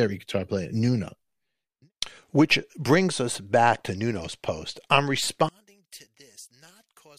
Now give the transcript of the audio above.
guitar player Nuno. Which brings us back to Nuno's post. I'm responding to this not because